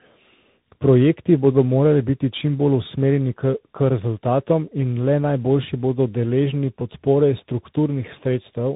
Projekti bodo morali biti čim bolj usmerjeni k rezultatom in le najboljši bodo deležni podpore strukturnih sredstev,